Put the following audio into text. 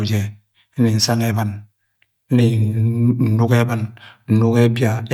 ibuje nni nsang ebɉn. Nni nuga ẹbɉn, nuga ẹbia.